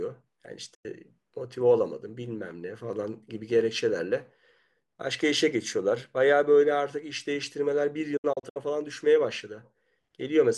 Yani işte motive olamadım bilmem ne falan gibi gerekçelerle Başka işe geçiyorlar. Bayağı böyle artık iş değiştirmeler bir yılın altına falan düşmeye başladı. Geliyor